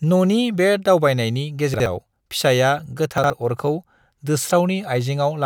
न'नि बे दावबायनायनि गेजेराव फिसाया गोथार अरखौ दोस्रावनि आइजेंआव